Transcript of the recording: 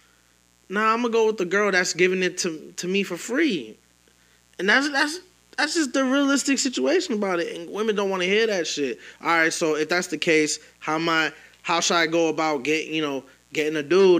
Nah, I'm gonna go with the girl that's giving it to to me for free, and that's that's that's just the realistic situation about it. And women don't want to hear that shit. All right, so if that's the case, how am I? How should I go about getting you know getting a dude